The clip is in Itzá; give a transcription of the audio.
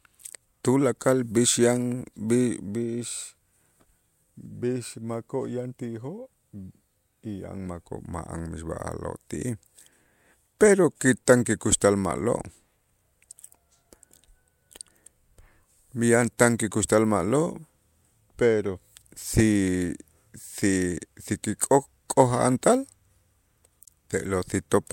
tulakal b'ix yan b'i- b'ix- b'ix makoo' yan ti'ijoo' yan makoo' ma'an mixb'a'aloo' ti'ij, pero kitan kikuxtal ma'lo', yan tan kikuxtal ma'lo', pero si si si kik'o- kik'oja'antal te'lo' si